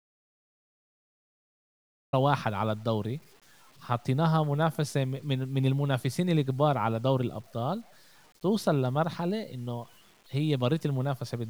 واحد على الدوري حطيناها منافسه من من المنافسين الكبار على دوري الابطال توصل لمرحله انه هي بريت المنافسه